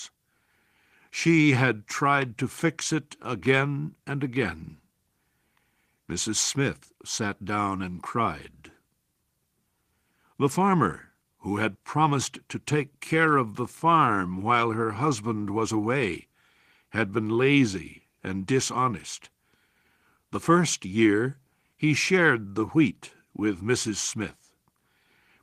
She had tried to fix it again and again. Mrs. Smith sat down and cried. The farmer, who had promised to take care of the farm while her husband was away, had been lazy and dishonest. The first year he shared the wheat with Mrs. Smith.